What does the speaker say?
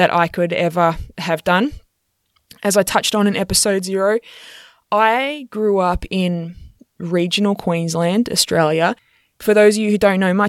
that I could ever have done. As I touched on in episode zero, I grew up in regional Queensland, Australia. For those of you who don't know much